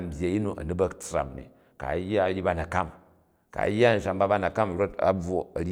ni byyi a̱yin nu a̱ ni ba̱ tssap ni ku̱ a yya, a ryi ba na̱ kam, ku a yya ansham ba, ba na̱ kam rot a bvwo a̱rya